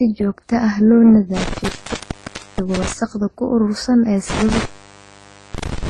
joogto ah loo nadiifiyaa wasakhda ku urursan ee